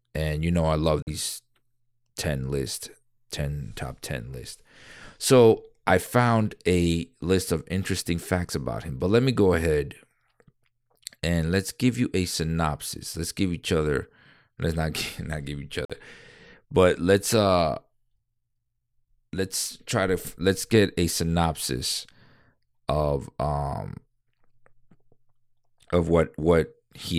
and you know I love these 10 list, 10 top 10 list. So I found a list of interesting facts about him. But let me go ahead and let's give you a synopsis. Let's give each other, let's not give, not give each other, but let's uh let's try to let's get a synopsis of um of what what he